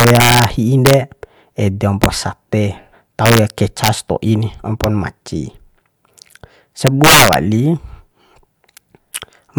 wea hi'in de ede ompo sate tau kai keca sto'i ni ompon maci sabua wali